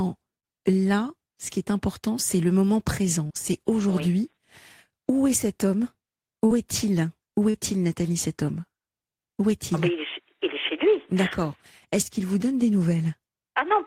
là, ce qui est important, c'est le moment présent, c'est aujourd'hui. Où est cet homme Où est-il Où est-il, Nathalie, cet homme Où est-il ah ben, il, est, chez lui. D'accord. Est-ce qu'il vous donne des nouvelles Ah non,